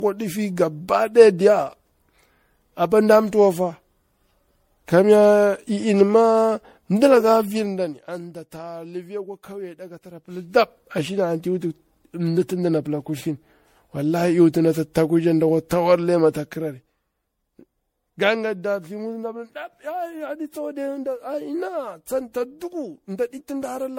akwai ɗiffi gaba daya diya apa nɗa mti wa diya, kamnya ii mi ma, mɗilika virdam anda ta lifi akwa ƙauye ɗa katara pila kai aslrina anti i wuti mɗi nati dana pila kuthli ni wallahi i wutini ata taku dakwa ta war lema a ta ƙriri, nga gatu da thli musu nɗa pila tam aɗi tsawa diya ngindani tsa, tsa duku anti nɗa kwa tawa